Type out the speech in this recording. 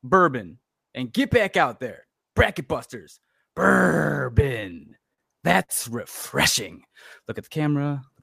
Bourbon. And get back out there. Bracket Busters. Bourbon. That's refreshing. Look at the camera. Look